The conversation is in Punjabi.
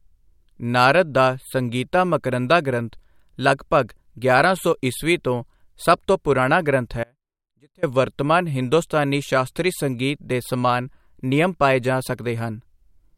ਨਾਰਦ ਦਾ ਸੰਗੀਤਾ ਮਕਰੰਧਾ ਗ੍ਰੰਥ, ਲਗਭਗ ਗਿਆਰਾਂ ਸੌ ਈ. ਤੋਂ, ਸਭ ਤੋਂ ਪੁਰਾਣਾ ਗ੍ਰੰਥ ਹੈ ਵਰਤਮਾਨ ਹਿੰਦੁਸਤਾਨੀ ਸ਼ਾਸਤਰੀ ਸੰਗੀਤ ਦੇ ਸਮਾਨ ਨਿਯਮ ਪਾਏ ਜਾ ਸਕਦੇ ਹਨ।